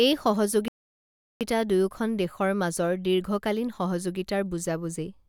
এই সহযোগিতা দুয়োখন দেশৰ মাজৰ দীৰ্ঘকালীন সহযোগিতাৰ বুজাবুজি